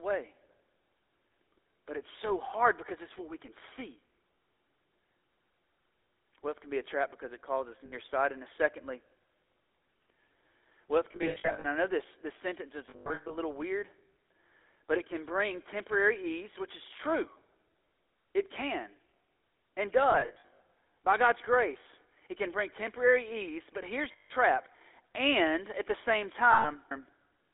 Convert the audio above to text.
away. But it's so hard because it's what we can see. Wealth can be a trap because it causes nearsightedness. Secondly, wealth can be a trap, and I know this, this sentence is worded a little weird, but it can bring temporary ease, which is true. It can and does by God's grace. It can bring temporary ease, but here's trap and at the same time,